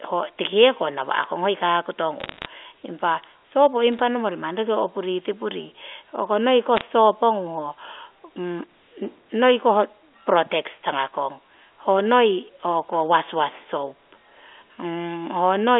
kaktorongung ngi ngawa'kong, noiko protex tangakong. ho noi waswas soap, ho noi